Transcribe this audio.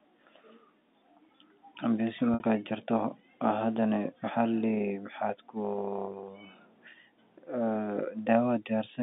dawa Aya diyarsani